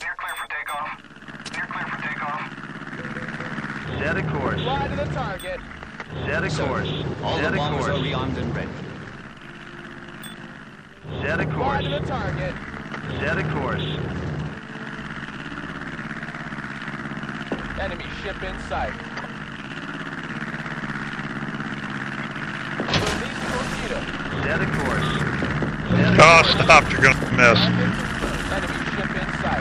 clear for takeoff. clear for takeoff. Set a course. Fly to the target. Set a course. All the bombers course. are rearmed and ready. Set a course. Fly to the target. Set a course. Enemy ship in sight. Release torpedo. Set a course. Oh, stop. You're going to miss.